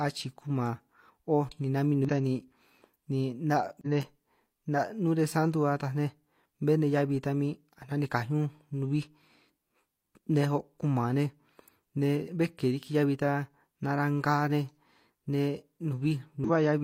achii kuman oj ni namin ta ni, ni 'na' nej 'na' nuresantu ataj nej bé nej heabi a nanikaj ñunj nubij nej o' kuman nej, bé ke riki heabi ta nara nga nej nej nubij rruhua 'hia heabi